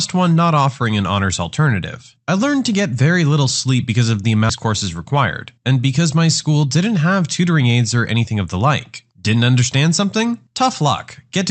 one not offering an honors alternative. I learned to get very little sleep because of the amount courses required, and because my school didn't have tutoring aides or anything of the like didn't understand something? Tough luck. Get to